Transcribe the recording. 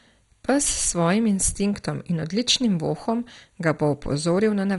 Pes s svojim instinktom in odličnim vohom ga bo opozoril na